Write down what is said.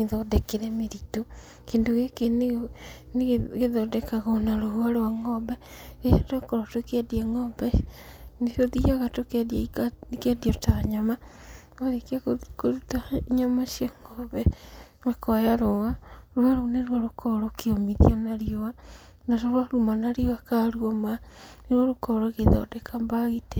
mĩthondekere mĩritũ, kĩndũ gĩkĩ nĩ gĩthondekagwo na rũa rwa ng'ombe. Rĩrĩa twakorwo tũkĩendia ng'ombe, nĩtũthiaga tũkendia ĩkiendio ta nyama, twarĩkia gũthiĩ kũruta nyama cia ng'ombe tũkooya rũa, rũa rũũ nĩruo rũkoragwo rũkĩũmithio na riũa, na rũa ruoma na riũa ka ruoma, nĩruo rũkoo rũgĩthondeka mbagi ta